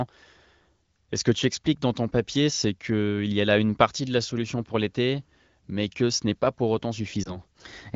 est ce que tu expliques dans ton papier, c'est qu'il y a là une partie de la solution pour l'été, mais que ce n'est pas pour autant suffisant.